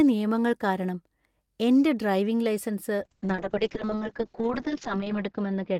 നിയമങ്ങൾ കാരണം എന്‍റെ ഡ്രൈവിംഗ് ലൈസൻസ് നടപടിക്രമങ്ങൾക്ക് കൂടുതൽ സമയമെടുക്കുമെന്ന്